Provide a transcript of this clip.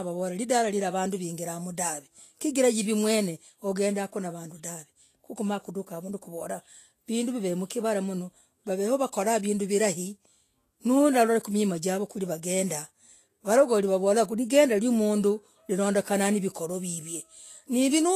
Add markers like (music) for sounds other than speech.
navolah lindalah hira vanduu wangilah dahv (hesitation) chigirah iv (hesitation) mwene hugendelera vanduu dahv (hesitation) kukuduka avunduu nakuvolah vinduu kivemkivalah monoh nalora vanduu wagendah varagoli wavolah kuligendo limnduu lilondekenah vikhoro vivie hiv (hesitation)